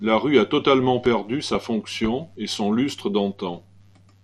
la rue a totalement perdu sa fonction et son lustre d'antan.